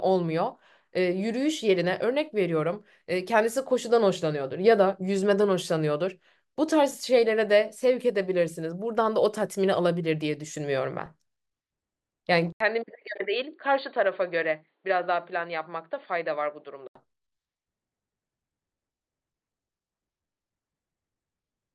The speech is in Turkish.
olmuyor. Ee, yürüyüş yerine örnek veriyorum. e, kendisi koşudan hoşlanıyordur ya da yüzmeden hoşlanıyordur. Bu tarz şeylere de sevk edebilirsiniz. Buradan da o tatmini alabilir diye düşünmüyorum ben. Yani kendimize göre değil, karşı tarafa göre biraz daha plan yapmakta fayda var bu durumda.